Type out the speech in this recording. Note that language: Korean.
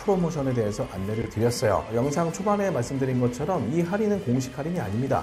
프로모션에 대해서 안내를 드렸어요. 영상 초반에 말씀드린 것처럼 이 할인은 공식 할인이 아닙니다.